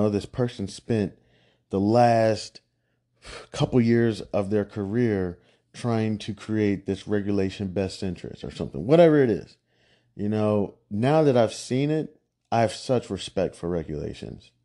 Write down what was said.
this person spent the last couple years of their career trying to create this regulation best interest or something, whatever it is. You know, now that I've seen it, I have such respect for regulations.